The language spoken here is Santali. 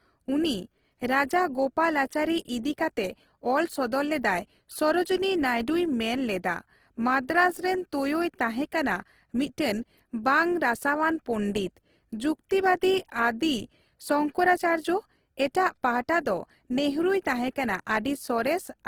ᱩᱱᱤ ᱨᱟᱡᱟᱜᱳᱯᱟᱞᱟᱪᱟᱹᱨᱤ ᱤᱫᱤ ᱠᱟᱛᱮ ᱚᱞ ᱥᱚᱫᱚᱨ ᱞᱮᱫᱟᱭ ᱥᱚᱨᱳᱡᱤᱱᱤ ᱱᱟᱭᱰᱩᱭ ᱢᱮᱱ ᱞᱮᱫᱟ, 'ᱢᱟᱫᱟᱨᱟᱡᱽ ᱨᱮᱱ ᱛᱳᱭᱳᱭ ᱛᱟᱸᱦᱮ ᱠᱟᱱᱟ ᱢᱤᱫᱴᱟᱝ ᱵᱟᱝ ᱨᱟᱥᱟ ᱟᱱ ᱯᱚᱱᱰᱤᱛ, ᱡᱩᱠᱛᱤᱵᱟᱫᱤ ᱟᱫᱤ ᱥᱚᱝᱠᱚᱨᱟᱪᱟᱨᱡᱚ, ᱮᱴᱟᱜ ᱯᱟᱦᱚᱴᱟ ᱫᱚ ᱱᱮᱦᱨᱩᱭ ᱛᱟᱸᱦᱮᱠᱟᱱᱟ ᱟᱹᱰᱤ ᱥᱚᱨᱮᱥ